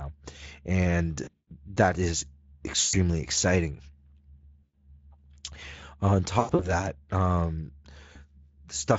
And that is extremely exciting. On top of that, um, stuffed